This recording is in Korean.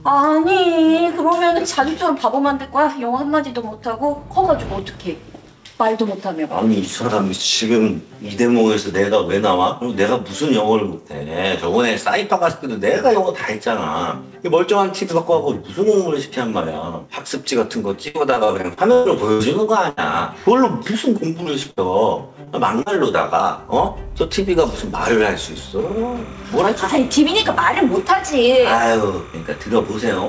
아니 그러면 은자주처럼 바보 만들 거야 영어 한마디도 못하고 커가지고 어떡해 말도 못하면 아니 이 사람이 지금 이 대목에서 내가 왜 나와? 그리고 내가 무슨 영어를 못해? 저번에 사이퍼 갔을 때도 내가 영어 다 했잖아. 멀쩡한 TV 갖고 하고 무슨 영어를 시키란 말이야. 학습지 같은 거 찍어다가 그냥 화면으로 보여주는 거 아니야. 그걸로 무슨 공부를 시켜? 막말로다가 어? 저 TV가 무슨 말을 할 수 있어? 뭘할수 있어? 아니 TV니까 말을 못하지. 아유 그러니까 들어보세요.